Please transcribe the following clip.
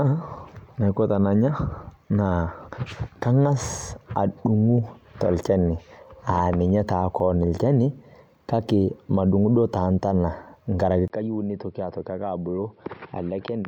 naaku tenanya naa ang'as adung'u tolchani, aa ninye taa kewon olchani, kake madung'u duo too ntana, nkaraki kayiu naitoki ake abulu, anake